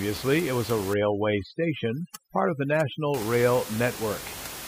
Previously it was a railway station, part of the National Rail network.